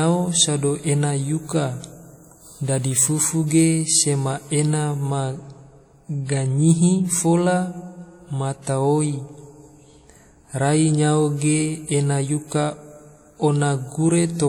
nyao sado ena yuka, dadi fufu ge sema ena ma gunyihi fola matamoi, rai nyao ge ena yuka, oan gure